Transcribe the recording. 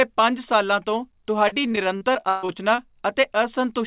ਪੰਜ ਸਾਲਾਂ ਤੋਂ ਤੁਹਾਡੀ ਨਿਰੰਤਰ ਆਲੋਚਨਾ ਅਤੇ ਅਸੰਤੁਸ਼ਟੀ